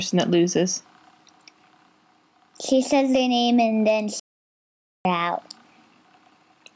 person that loses? She says their name and then she out.